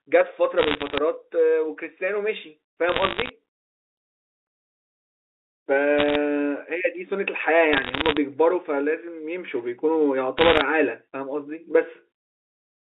جت فتره من الفترات آه، وكريستيانو مشي فاهم قصدي فهي دي سنة الحياة يعني هما بيكبروا فلازم يمشوا بيكونوا يعتبر عالة فاهم قصدي بس